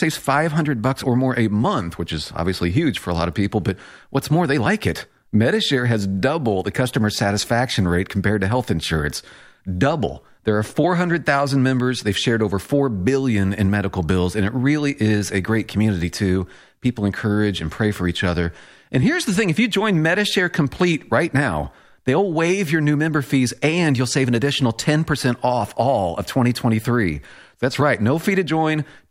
saves 500 bucks or more a month, which is obviously huge for a lot of people, but what's more, they like it. MediShare has double the customer satisfaction rate compared to health insurance. Double. There are 400,000 members. They've shared over 4 billion in medical bills, and it really is a great community too. People encourage and pray for each other. And here's the thing, if you join MediShare Complete right now, they'll waive your new member fees and you'll save an additional 10% off all of 2023. That's right. No fee to join,